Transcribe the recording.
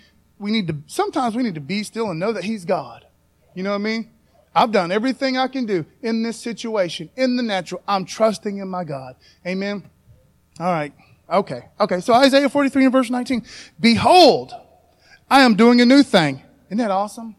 we need to, sometimes we need to be still and know that He's God. You know what I mean? I've done everything I can do in this situation, in the natural. I'm trusting in my God. Amen. All right. Okay. Okay. So Isaiah 43 and verse 19. Behold, I am doing a new thing. Isn't that awesome?